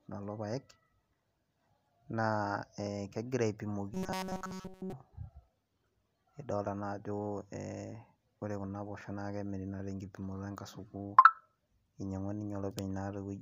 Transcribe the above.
lelo paek naa kegira aipimoko tenkasuku nidolita Ajo ore Kuna poshok naa kemira tenkipimoto tenkasuku ninyiang'ua naa oloopeny